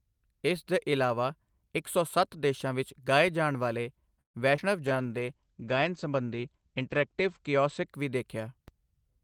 ਇਸ ਦੇ ਇਲਾਵਾ ਇੱਕ ਸੌ ਸੱਤ ਦੇਸ਼ਾਂ ਵਿੱਚ ਗਾਏ ਜਾਣ ਵਾਲੇ ਵੈਸ਼ਣਵ ਜਨ ਦੇ ਗਾਇਨ ਸਬੰਧੀ ਇੰਟਰਐਕਟਿਵ ਕੀਔਸਿਕ ਵੀ ਦੇਖਿਆ।